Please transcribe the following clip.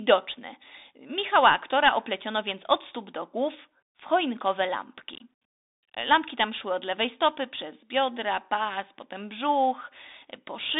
widoczny. Michała aktora opleciono więc od stóp do głów w choinkowe lampki. Lampki tam szły od lewej stopy, przez biodra, pas, potem brzuch, po